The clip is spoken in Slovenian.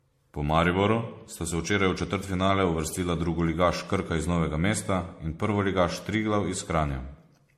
Po Mariboru sta se včeraj v četrtfinale uvrstila drugoligaš Krka iz Novega mesta in prvoligaš Triglav iz Kranja.